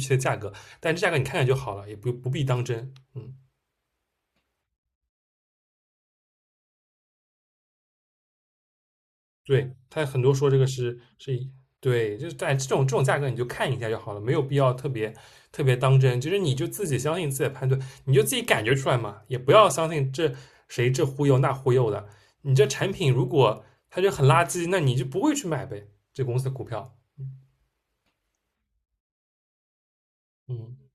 期的价格，但这价格你看看就好了，也不不必当真。嗯。对，他很多说这个是是以对，就是在这种这种价格你就看一下就好了，没有必要特别特别当真。就是你就自己相信自己的判断，你就自己感觉出来嘛，也不要相信这谁这忽悠那忽悠的。你这产品如果它就很垃圾，那你就不会去买呗，这公司的股票。嗯